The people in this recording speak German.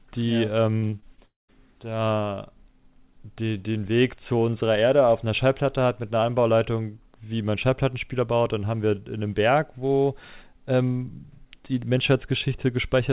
die ja. ähm, da die, den Weg zu unserer Erde auf einer Schallplatte hat mit einer Anbauleitung, wie man Schallplattenspieler baut. Dann haben wir in einem Berg, wo ähm, die Menschheitsgeschichte gespeichert